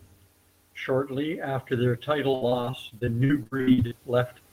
Shortly after their title loss the New Breed left